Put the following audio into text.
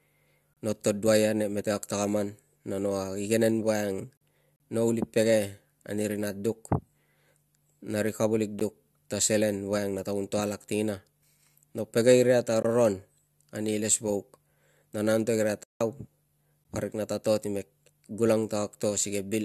noto duai ia nei e mete kag takaman. Na no igenen voiang no uli pege ani ri nat duk na ri kavulik duk ta selen voiang nata kun to alak singina. No pege iria ta roron ilesvauk na na antok iria ta nau parik na to time gulang ta kag to si ke bil